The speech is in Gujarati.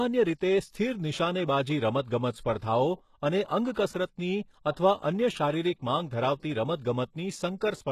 રીતે સ્થિર નિશાનેબાજી રમતગમત સ્પર્ધાઓ અને અંગકસરતની અથવા અન્ય શારીરિક માંગ ધરાવતી રમતગમતની સંકર